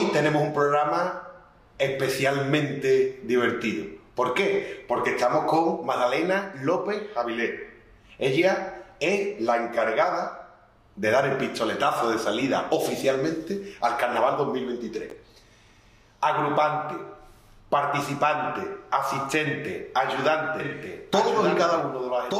especialmente divertido. ¿Por qué? Porque estamos con Magdalena López Avilés. Ella es la encargada de dar el pistoletazo de salida oficialmente al Carnaval 2023. Agrupante, participante, asistente, ayudante, todos y cada uno de los